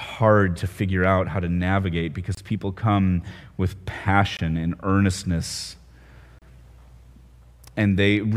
hard to figure out how to navigate because people come with passion and earnestness. And they